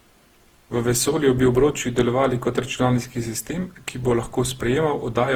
V vesolju bi obroči delovali kot računalniški sistem, ki bo lahko sprejemal, oddajal